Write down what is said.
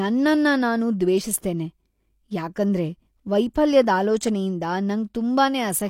ನನ್ನನ್ನ ನಾನ ದ್ವೇಷಿಸ್ತನೆ, ಯಾಕಂದರ್ ವೈಫಲ್ಯದ್ ಆಲೋಚನೆಯಿಂದ ನಂಗ್ ತುಂಬಾನೇ